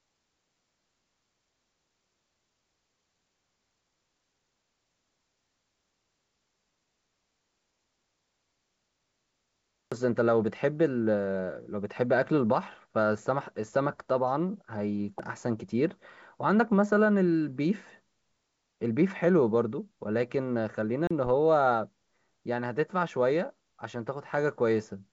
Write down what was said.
بص انت لو بتحب ال لو بتحب اكل البحر فالسمك السمك طبعا هيكون احسن كتير وعندك مثلا البيف البيف حلو برضو ولكن خلينا ان هو يعني هتدفع شوية عشان تاخد حاجة كويسة